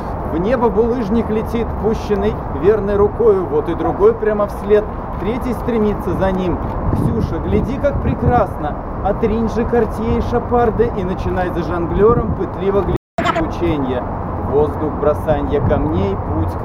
В небо булыжник летит, пущенный верной рукою, вот и другой прямо вслед, третий стремится за ним. Ксюша, гляди, как прекрасно, отринь же Кортье и Шапарды, и начинай за жонглером, пытливо глядят и ученья воздух, бросание камней, путь к